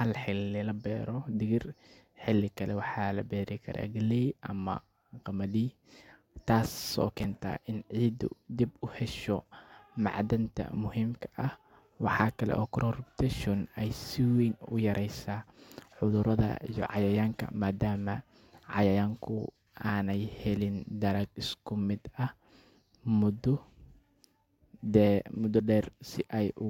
xilli la beero digir, xili kale waxa la beeri karaa galey ama qamadi ttas oo keenta in ciidu dib uhesho macdanta muhimka ah. Waxa kalo ay crop rotation si weyn u yareysa cudrada ama cayayaanka maadama cayayaanka aanay helin dalag isku mid ah mudo dheer si ay